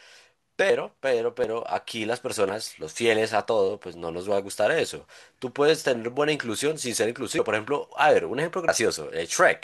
Pero, pero, pero, aquí las personas, los fieles a todo, pues no nos va a gustar eso. Tú puedes tener buena inclusión sin ser inclusivo. Por ejemplo, a ver, un ejemplo gracioso, eh, Shrek.